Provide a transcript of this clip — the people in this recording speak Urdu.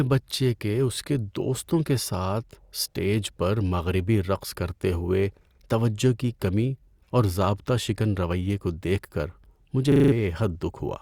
بچے کے اس کے دوستوں کے ساتھ اسٹیج پر مغربی رقص کرتے ہوئے توجہ کی کمی اور ضابطہ شکن رویے کو دیکھ کر مجھے بے حد دکھ ہوا۔